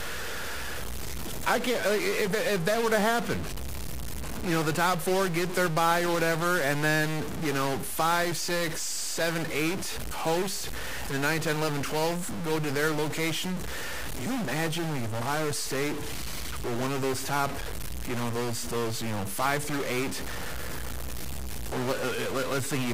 I can't. Uh, if if that were to happen, you know, the top four get their bye or whatever, and then you know, five, six, seven, eight host, and the 9, 10, 11, 12 go to their location. You imagine like if Ohio State were one of those top, you know, those those you know five through eight or let, uh, uh, let, let's think